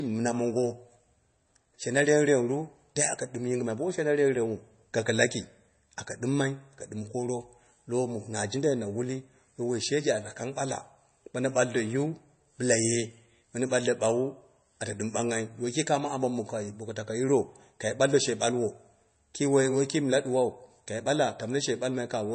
mina mongo she na rengrengru? Dai aka ɗim yingɨmai bo woi she na rengrengnghu gako laki aka ɗimmi aka ɗim kooro lowo sheji ata kang ɓala, bona ɓaldo yu jila ye, bona ɓaldo ba wu ata ɗim ɓangnghai woi kii, woi kii kamo ambo bu mɨ kai, bo ka tako yiro kai ɓaldo she ɓalwow, kii woi, woi kiim la ɗawau kai ɓal tamno she ɓalmai kaa wore